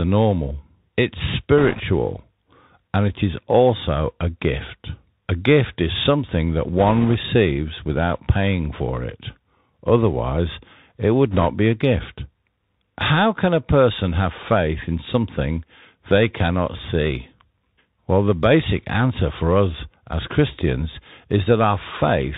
normal, it's spiritual, and it is also a gift. A gift is something that one receives without paying for it. Otherwise, it would not be a gift. How can a person have faith in something they cannot see? Well, the basic answer for us as Christians is that our faith